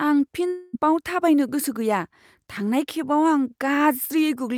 आं फिन रेम्पआव थाबायनो गोसो गैया। थांनाय खेबाव आं गाज्रियै